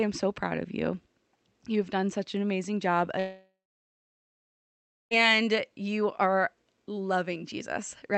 am so proud of you. You've done such an amazing job and And you are loving Jesus